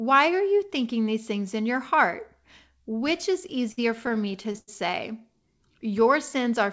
Why are you thinking these things in your heart? Which is easier for me to say, Your sins are